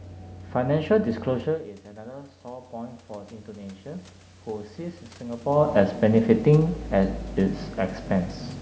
financial disclosure is another sore point for Indonesia who sees Singapore as benefiting at its expense